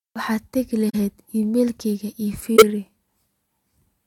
waxaad tagi lahayd iimaylkayga ii firi